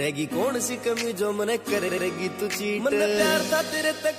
रहेगी कौन सी कमी जो मन करेगी तू चीट मन प्यार था तेरे तक